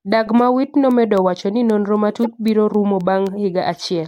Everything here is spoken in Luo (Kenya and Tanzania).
Dagmawit nomedo wacho ni nonro matut biro rumo bang’ higa achiel